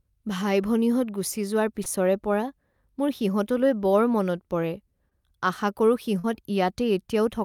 ভাই ভনীহঁত গুচি যোৱাৰ পিছৰে পৰা মোৰ সিহঁতলৈ বৰ মনত পৰে। আশা কৰো সিহঁত ইয়াতে এতিয়াও